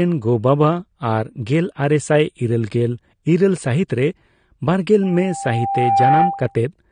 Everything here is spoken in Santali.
ᱨᱮᱱ ᱜᱚᱜᱚᱼᱵᱟᱵᱟ ᱟᱨ ᱜᱮᱞᱟᱨᱮᱥᱟᱭ ᱤᱨᱟᱹᱞᱜᱮᱞ ᱤᱨᱟᱹᱞ ᱥᱟᱹᱦᱤᱛ ᱨᱮ ᱵᱟᱨᱜᱮᱞ ᱢᱮ ᱢᱟᱹᱦᱤᱛ ᱮ ᱡᱟᱱᱟᱢ ᱠᱟᱛᱮᱫ